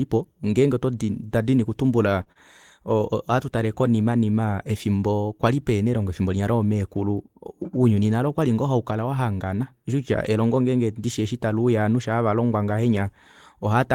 alipo ngenge ototi ndadini okutumbula ngenge ohatu tale konima nima efimbo linya pali pehena elongo efimbo linya loomekulu ounyuni nale okwali ngoo haukala wahangana ushikutya elongo ngenge taliuya shaa ovanhu valongwa ngahenya ohaatameke